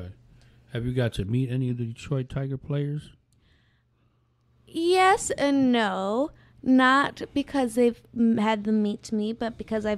Have you got to meet any of the Detroit Tiger players? Yes and no. Not because they've had them meet me, but because I've